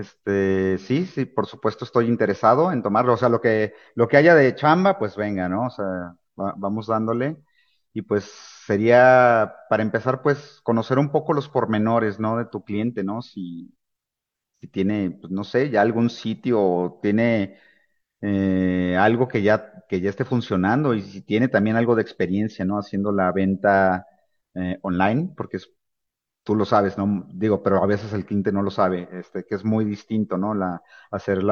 Este, sí, sí, por supuesto estoy interesado en tomarlo. O sea, lo que, lo que haya de chamba, pues venga, ¿no? O sea, va- vamos dándole. Y pues sería, para empezar, pues conocer un poco los pormenores, ¿no? De tu cliente, ¿no? Si, si tiene, pues no sé, ya algún sitio o tiene eh, algo que ya, que ya esté funcionando y si tiene también algo de experiencia, ¿no? Haciendo la venta eh, online, porque es tú lo sabes, ¿no? Digo, pero a veces el cliente no lo sabe, este, que es muy distinto, ¿no? La, hacer la